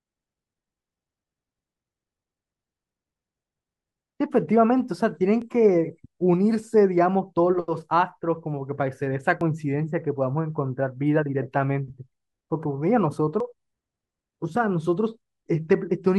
Sí, Efectivamente, o sea, tienen que unirse, digamos, todos los astros como que para hacer esa coincidencia que podamos encontrar vida directamente. Porque, pues, mira, nosotros, o sea, nosotros, este, este